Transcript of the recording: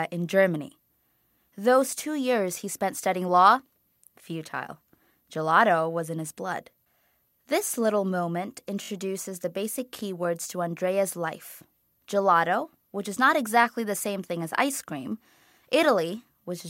in Germany. Those two years he spent studying law, futile. Gelato was in his blood. This little moment introduces the basic keywords to Andrea's life gelato, which is not exactly the same thing as ice cream, Italy, which is